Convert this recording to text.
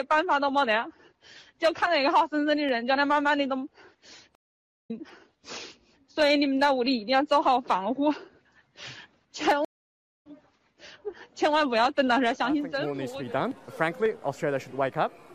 办法都没得，就看到一个好生生的人，叫他慢慢的都行。所以你们在屋里一定要做好防护，千千万不要等到候相信政府。